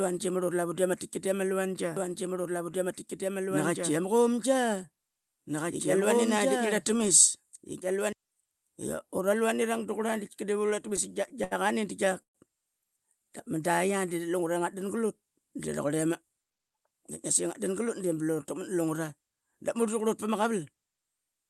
luangia imurl ura lavu di ama titki di ama luanggia i trlatamis. Da madia dlu ngra ngat dan glut di bluratan mat na lungra. Dap murl di qurlut pama qaval,